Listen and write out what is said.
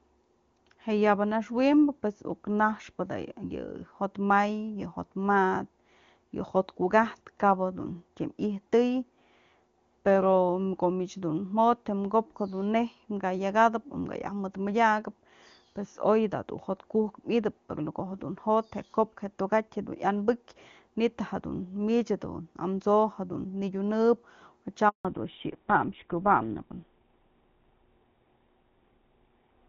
Je yaba naxwinbë pues u'uk naxpë dayë jotmay, yë jotmatë, yë jo'ot kuka'atë kap jedun tyëm ijtëy pero ko'o mich dun jo'ot je'e ko'op neij ka yak jadëp o ka yaj mëd mëdyakëp, pues oy da dun jo'o kuk mydëp pero në ko'o jedun je jo'ot je kopkë tokatyë jedun yanbëk manytë jedun mich jedun amso'o jedun nëdyunëp tyam jedun xi'ip pam kubam nëp.